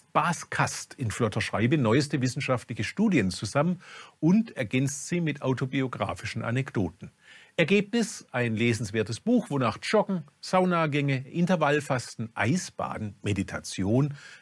Bas Kast in flotter Schreibe neueste wissenschaftliche Studien zusammen und ergänzt sie mit autobiografischen Anekdoten. Ergebnis: ein lesenswertes Buch, wonach Joggen, Saunagänge, Intervallfasten, Eisbaden, Meditation,